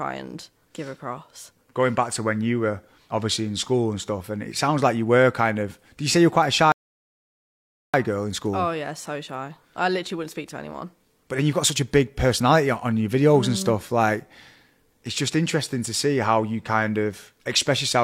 try and give across. Going back to when you were obviously in school and stuff, and it sounds like you were kind of. Did you say you were quite a shy girl in school? Oh, yeah, so shy. I literally wouldn't speak to anyone. But then you've got such a big personality on your videos mm. and stuff. Like, it's just interesting to see how you kind of express yourself